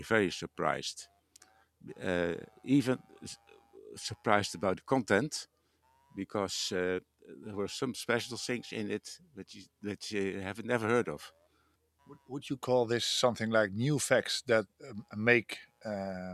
very surprised. Uh, even surprised about the content because uh, there were some special things in it that you, that you have never heard of. Would you call this something like new facts that um, make uh,